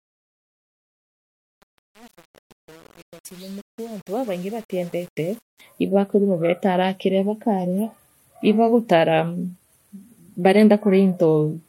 kuria kuria into biu ja ikoo ikwacii bia mukuo antu babaingi batiendete ibakwithirwa beetara kiria baakaria ibaagutara barienda kuwa into